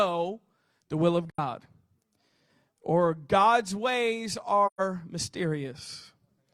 know the will of God, or God's ways are mysterious,